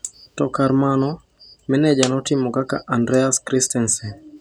To kar mano, meneja notimo kaka Andreas Christensen.